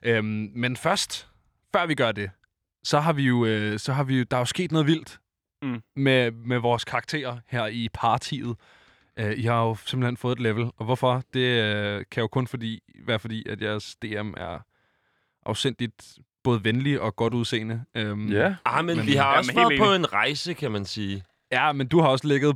Um, men først før vi gør det, så har vi jo, øh, så har vi jo, der er jo sket noget vildt mm. med, med vores karakterer her i partiet. Øh, I har jo simpelthen fået et level, og hvorfor? Det øh, kan jo kun fordi, være fordi, at jeres DM er afsindigt både venlig og godt udseende. Øhm, ja. Ah, men, men vi har også været på en rejse, kan man sige. Ja, men du har også ligget